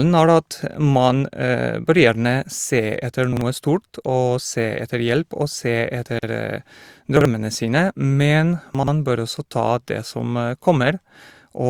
er at man bør gjerne se etter noe stort og se etter hjelp og se etter drømmene sine, men man bør også ta det som kommer